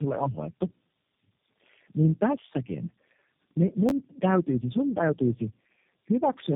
sulle on hoettu. Niin tässäkin me, mun täytyisi, sun täytyisi hyväksyä